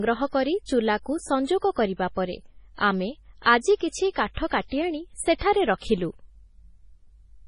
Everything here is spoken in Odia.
ସଂଗ୍ରହ କରି, ଚୁଲାକୁ ସଂଯୋଗ କରିବା ପରେ, ଆମେ ଆଜି କିଛି କାଠ କାଟି ଆଣି ସେଠାରେ ରଖିଲୁ ।